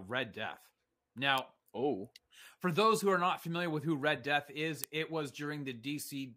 Red Death. Now, oh, for those who are not familiar with who Red Death is, it was during the DC